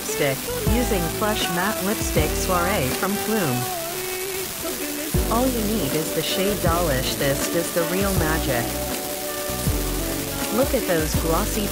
lipstick, using Plush Matte Lipstick Soiree from Plume. All you need is the shade Dollish. this does the real magic. Look at those glossy